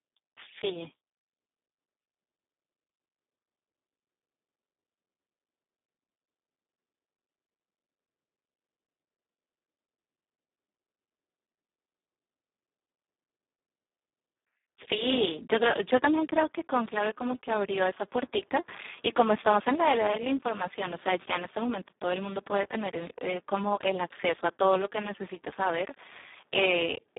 sí. Sí, yo creo, yo también creo que Conclave como que abrió esa puertica y como estamos en la era de la información, o sea, ya en este momento todo el mundo puede tener el- eh, como el acceso a todo lo que necesita saber, eh,